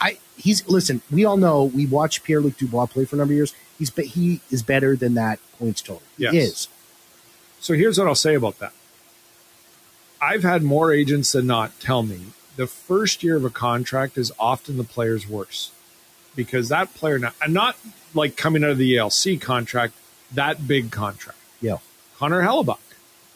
I he's listen. We all know we watched Pierre Luc Dubois play for a number of years. He's he is better than that points total. He yes. is. So here's what I'll say about that. I've had more agents than not tell me the first year of a contract is often the player's worse because that player now, and not like coming out of the ELC contract, that big contract. Yeah. Connor Hellebuyck